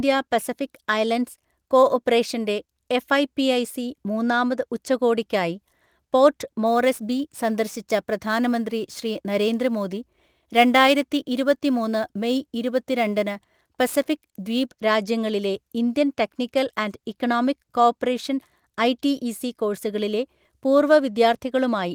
Pacific Islands കോ ഓപ്പറേഷന്റെ FIPIC മൂന്നാമത് ഉച്ചകോടിക്കായി പോർട്ട് മോറെസ്ബി സന്ദർശിച്ച പ്രധാനമന്ത്രി ശ്രീ നരേന്ദ്ര മോദി രണ്ടായിരത്തിഇരുപത്തിമൂന്ന് മെയ് ഇരുപത്തിരണ്ടിനു പസഫിക് ദ്വീപ് രാജ്യങ്ങളിലെ Indian technical and economic cooperation ITEC കോഴ്സുകളിലെ പൂർവ്വ വിദ്യാർത്ഥികളുമായി